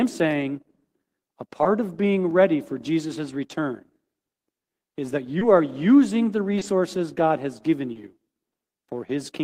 saying a part of being ready for Jesus' return is that you are using the resources God has given you for his